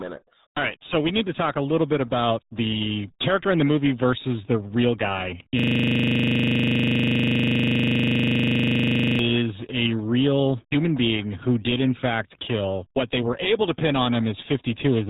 minutes. All right. So we need to talk a little bit about the character in the movie versus the real guy in is a real human being who did, in fact, kill what they were able to pin on him is 52 is